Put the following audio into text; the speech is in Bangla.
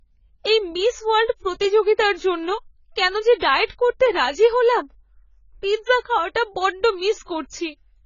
এই মিস ওয়ার্ল্ড প্রতিযোগিতার জন্য কেন যে ডায়েট করতে রাজি হলাম! পিৎজা খাওয়াটা বড্ড মিস করছি।